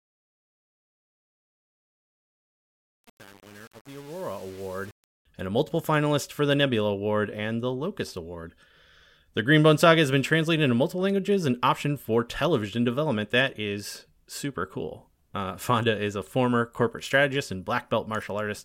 Afonda is a winner of the World Fantasy Award, as well as a three time winner of the Aurora Award, and a multiple finalist for the Nebula Award and the Locus Award. The Greenbone Saga has been translated into multiple languages and optioned for television development. That is super cool. Uh, Fonda is a former corporate strategist and black belt martial artist